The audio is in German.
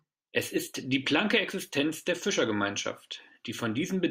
Es ist die blanke Existenz der Fischergemeinschaft, die von diesen